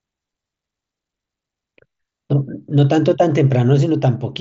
No, no tanto tan temprano, sino tan